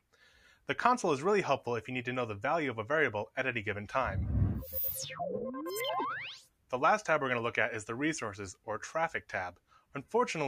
The console is really helpful if you need to know the value of a variable at any given time. The last tab we're going to look at is the Resources or Traffic tab. Unfortunately,